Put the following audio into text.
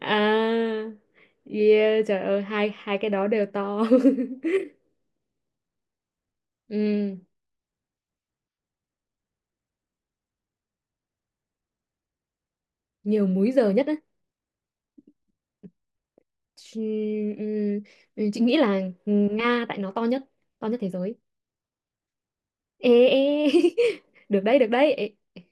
À. Yeah, trời ơi, hai hai cái đó đều to. Ừ, nhiều múi giờ nhất á. Chị, ừ, ừ, chị nghĩ là Nga tại nó to nhất, to nhất thế giới. ê ê được đấy được đấy ê.